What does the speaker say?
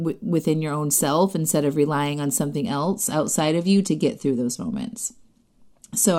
w- within your own self instead of relying on something else outside of you to get through those moments. So